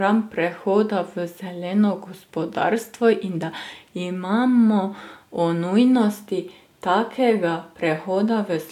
prehoda v zeleno gospodarstvo in da imamo o nujnosti takega prehoda v